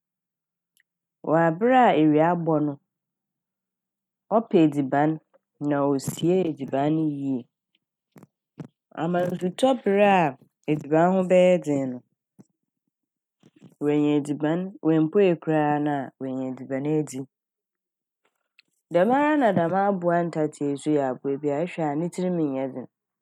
wɔ aber a ewia abɔ no ɔpɛ edziban na osie edziban ne yie ama nsutɔber a edziban ho bɛyɛ dzen no oenya edziban, oemmpuei koraa na oenya edziban edzi. Dɛmara na dɛm abowa ntatsea yi so yɛ abowa bi a ɛhwɛ a ne tsirmu nnyɛ dzen.